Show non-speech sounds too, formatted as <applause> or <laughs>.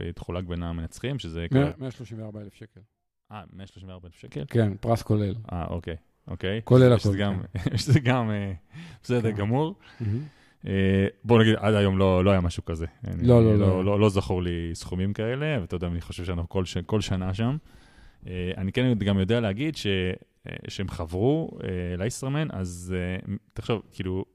יתחולק בין המנצחים, שזה... 134 אלף שקל. אה, 134 אלף שקל? כן, פרס כולל. אה, אוקיי, אוקיי. כולל הכול. כן. <laughs> שזה גם בסדר כן. גמור. בוא נגיד, עד היום לא, לא היה משהו כזה. לא, לא, לא. לא, לא, לא זכור לי סכומים כאלה, ואתה יודע, אני חושב שאנחנו כל, כל שנה שם. אה, אני כן גם יודע להגיד ש... אה, שהם חברו אה, לאיסטרמן, אז תחשוב, כאילו,